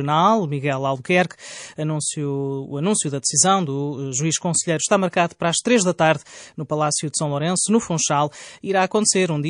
regional, Miguel Albuquerque. Anúncio, o anúncio da decisão do eh, juiz conselheiro está marcado para as três da tarde no Palácio de São Lourenço, no Funchal. Irá acontecer um dia